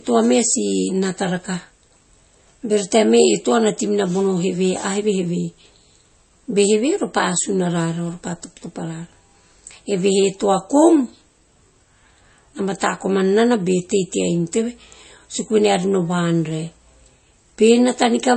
toa me a si nata rakaha, bero taem me e toa na tei minana bono heve, e toa a heveheve rakaha, be heve heve ore pa asun arara, ore pa topitopi arara. Evehe toa kou na mata komana nana be tei tea inu teve suku venei, are no va ann re, be nata nikavan